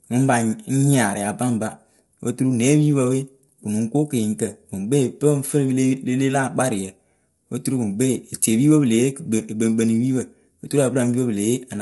weŋpa ŋ nyɩŋ aria baŋba oturu ne epipǝ we pɨ lɨŋ ko kɨnyɩŋkǝ pɨŋ kpe pɨŋ fɨ rɨ pɨle le le la akparɩyǝ oturu ŋwɨ kpe etiepipǝ we pɨ le yee kɨ kpeŋ ekpeŋkpenipipǝ oturu ǝpɨrǝŋpipǝ we pɨ le yee